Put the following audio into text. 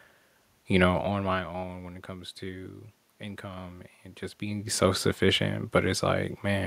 you know, on my own when it comes to income and just being self sufficient. But it's like, man,